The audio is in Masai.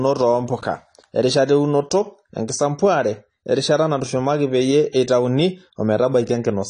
oo mpuka, erishata eunoto, enkisampuare, erishata natushumaki pee eitayuni ometabaiki enkinosata.